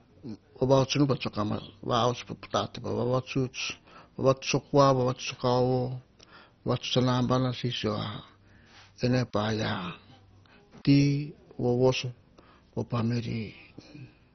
vavahots. Pa tsiako ma ar, pa tate pa vavatuts, vavatuts o kua, vavatuts o kaovu, vavatuts a na bana, sisio a paia ti vovoso po fameli.